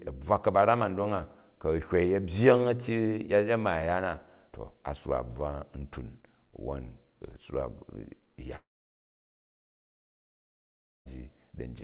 a bvwa kabaram an dong a, ku a̱ hwei a̱ byyang a̱ mani ya na to a si wa tvwa m tun wwon u swrang u ya. ji da njit